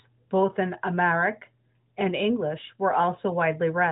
both in Amharic and English, were also widely read.